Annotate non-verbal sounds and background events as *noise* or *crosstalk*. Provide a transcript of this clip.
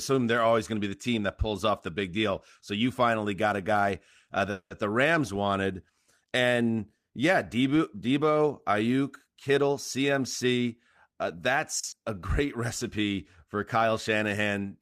assume they're always going to be the team that pulls off the big deal. So you finally got a guy uh, that the Rams wanted, and yeah, Deebo, Deebo Aiyuk, Kittle, CMC. Uh, that's a great *laughs* recipe for Kyle Shanahan